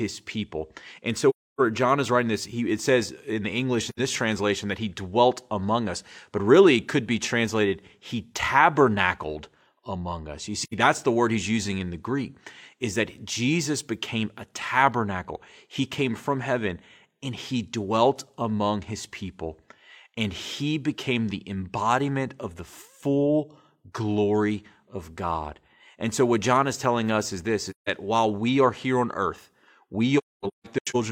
his people. And so John is writing this, he it says in the English this translation that he dwelt among us, but really it could be translated he tabernacled among us. You see, that's the word he's using in the Greek is that Jesus became a tabernacle. He came from heaven and he dwelt among his people and he became the embodiment of the full glory of God. And so what John is telling us is this that while we are here on earth, we are like the children